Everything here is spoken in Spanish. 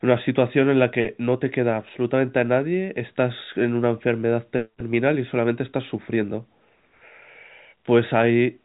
una situación en la que no te queda absolutamente a nadie, estás en una enfermedad terminal y solamente estás sufriendo. Pues ahí,